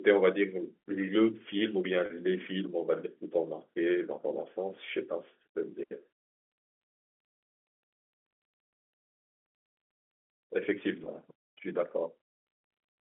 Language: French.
on va dire, le film ou bien les films, on va dire, qui t'ont marqué dans ton enfance. Je sais pas si tu peux me dire. Effectivement, je suis d'accord.